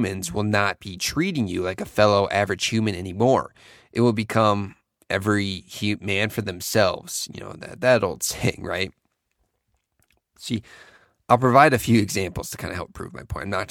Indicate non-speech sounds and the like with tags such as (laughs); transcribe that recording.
humans will not be treating you like a fellow average human anymore. It will become every man for themselves, you know, that, that old (laughs) saying, right? See, I'll provide a few examples to kind of help prove my point. I'm not